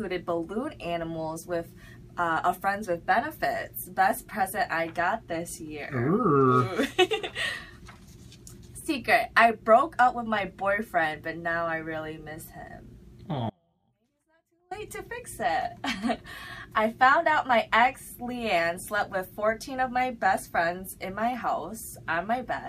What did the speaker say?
included balloon animals with uh, a friends with benefits. Best present I got this year. Secret, I broke up with my boyfriend, but now I really miss him. Aww. late to fix it. I found out my ex, Leanne, slept with 14 of my best friends in my house on my bed.